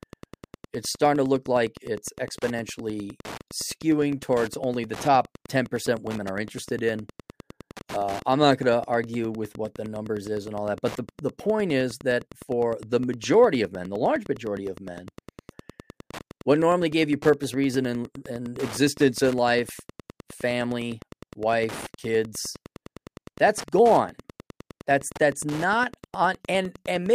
It's starting to look like it's exponentially skewing towards only the top 10% women are interested in. Uh, I'm not going to argue with what the numbers is and all that, but the, the point is that for the majority of men, the large majority of men, what normally gave you purpose, reason, and, and existence in life, family, wife, kids, that's gone. That's that's not on and and